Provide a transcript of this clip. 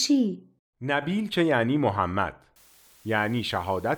چی نبیل که یعنی محمد یعنی شهادت